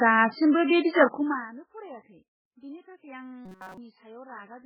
दासिमबो बे बिजाबखौ मानो फरायाखै, बेनि थाखाय आं गावनि सायाव रागा